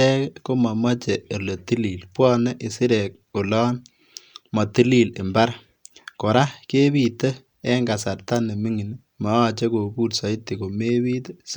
komomoche oletilil bwonei isirek olon motilil mbar kora kepite en kasarta neming'in mooche kobur soit komepit